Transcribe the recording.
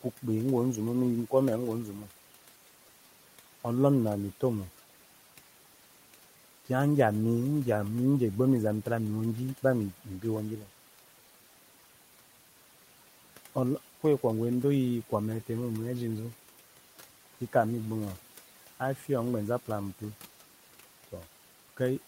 mukukpe gu ozumo miyi mu komee ugu ozumo oɔmi ma mitomo kiya gyami gyami gyi egbomi zami te lami wogyi gba miwogyile kuye kwɔgu edo oyi kometemo mejizu kika bigbomo afi ogbezu akpulama mute tɔ